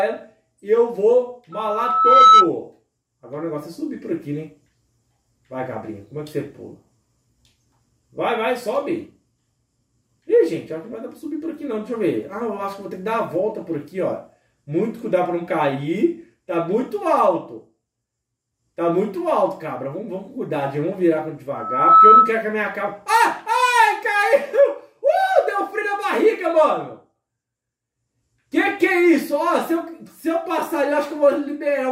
ela, eu vou malar todo. Agora o negócio é subir por aqui, né? Vai, cabrinha, como é que você pula? Vai, vai, sobe. Ih, gente, acho que vai dar pra subir por aqui não, deixa eu ver. Ah, eu acho que vou ter que dar a volta por aqui, ó. Muito cuidado pra não cair. Tá muito alto. Tá muito alto, cabra. Vamos, vamos cuidar, gente. Vamos virar devagar, porque eu não quero que a minha cabra... Ah! Ai, caiu! Uh, deu frio na barriga, mano! Que que é isso? Ó, se eu, se eu passar ali, eu acho que eu vou liberar